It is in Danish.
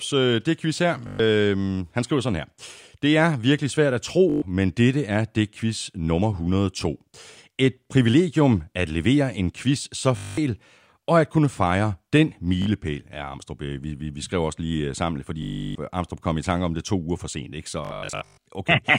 uh, det her. Uh, han skriver sådan her. Det er virkelig svært at tro, men dette er det quiz nummer 102. Et privilegium at levere en quiz så fejl, og at kunne fejre den milepæl af Armstrong. Øh, vi, vi, vi skrev også lige øh, sammen, fordi altså, Armstrong kom i tanke om det to uger for sent, ikke? så altså, okay,